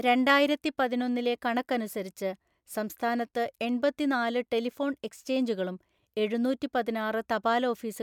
രണ്ടായിരത്തിപതിനൊന്നിലെ കണക്കനുസരിച്ച്, സംസ്ഥാനത്ത് എണ്‍പതിനാല് ടെലിഫോൺ എക്സ്ചേഞ്ചുകളും എഴുനൂറ്റിപതിനാറു തപാൽഓഫീസുകളും